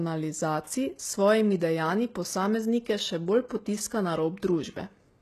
s svojimi dejanji posameznike še bolj potiska na rob družbe.